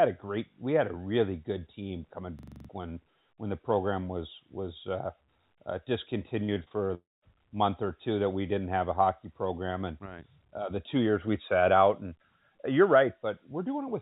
had a great, we had a really good team coming when when the program was was uh, uh discontinued for month or two that we didn't have a hockey program, and right uh, the two years we sat out. And uh, you're right, but we're doing it with